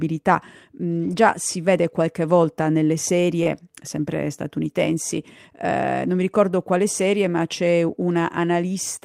disabilità. Mm, già si vede qualche volta nelle serie, sempre statunitensi, eh, non mi ricordo quale serie, ma c'è una analista